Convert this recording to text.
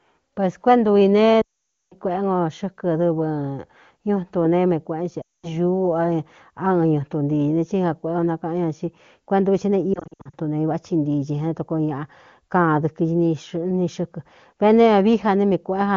Pēskuéꞌe ndu i ne kueꞌé nko xɨ́kɨ dɨvɨ ñuntun neé mei kuēꞌé che ñūú á ɨn ñuntuntiiī ne tsí nga kuēꞌé o nakaꞌán ña í kuéꞌntuvi tsɨ ne ío ñuntun nei váꞌ thi ntiis chi né tokoo ñaꞌa kaan dɨkɨ ni xɨkɨ ve ne ñavií ja ne miꞌi kuēꞌé